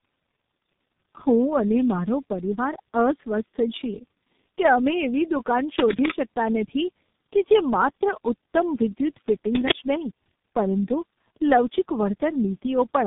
હું અને મારો પરિવાર અસ્વસ્થ છીએ કે અમે એવી દુકાન શોધી શકતા નથી કે જે માત્ર ઉત્તમ વિદ્યુત ફિટિંગ જ નહીં પરંતુ લવચીક વળતર નીતિઓ પણ